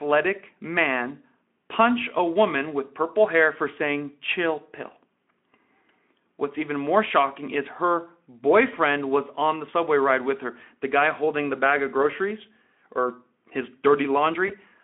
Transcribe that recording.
athletic man punch a woman with purple hair for saying chill pill. What's even more shocking is her boyfriend was on the subway ride with her. The guy holding the bag of groceries or his dirty laundry,